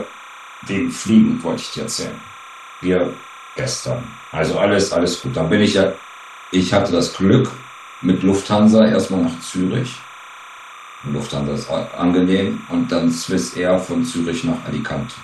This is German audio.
wegen Fliegen wollte ich dir erzählen. Wir gestern. Also alles, alles gut. Dann bin ich ja, ich hatte das Glück mit Lufthansa erstmal nach Zürich. Lufthansa ist a- angenehm und dann Swissair von Zürich nach Alicante.